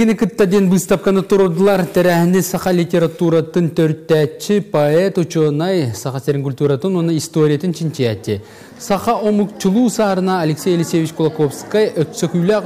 кыттаден быстапканы турдылар тәрәһне саха литературатын төрттәтчі поэт ученай саха серен культуратын оны историятын Сақа Саха чылу сарына Алексей Кулаковскай Колоковская өксөкүйлә